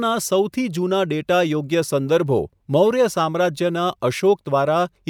સૌથી જૂના ડેટા યોગ્ય સંદર્ભો મૌર્ય સામ્રાજ્યનાં અશોક દ્વારા